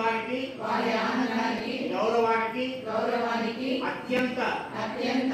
ఆనందానికి వారి ఆనందానికి గౌరవానికి గౌరవానికి అత్యంత అత్యంత